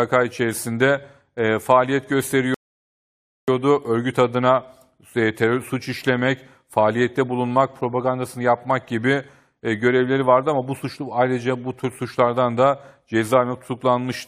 PKK içerisinde e, faaliyet gösteriyordu. Örgüt adına e, terör suç işlemek, faaliyette bulunmak, propagandasını yapmak gibi e, görevleri vardı ama bu suçlu ayrıca bu tür suçlardan da cezaevine tutuklanmıştı.